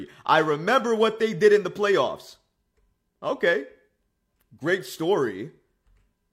I remember what they did in the playoffs. Okay. Great story.